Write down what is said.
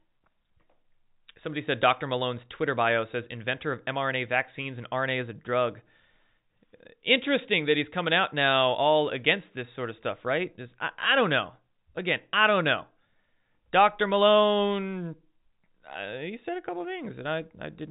somebody said Dr. Malone's Twitter bio says inventor of mRNA vaccines and RNA as a drug interesting that he's coming out now all against this sort of stuff, right? Just I, I don't know. Again, I don't know. Dr. Malone, uh, he said a couple things that I, I didn't